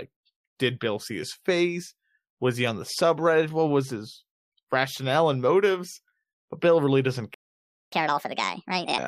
did Bill see his face? Was he on the subreddit? What was his rationale and motives? but Bill really doesn't care at all for the guy, right? Yeah,